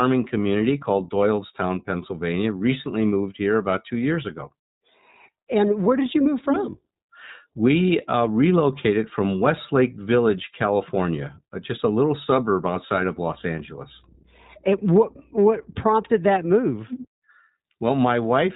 farming community called Doylestown, Pennsylvania. Recently moved here about two years ago. And where did you move from? We uh, relocated from Westlake Village, California, uh, just a little suburb outside of Los Angeles. It, what what prompted that move? Well, my wife